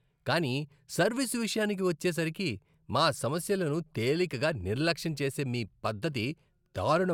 కానీ సర్వీస్ విషయానికి వచ్చేసరికి, మా సమస్యలను తేలికగా నిర్లక్ష్యం చేసే మీ పద్ధతి దారుణమైనది.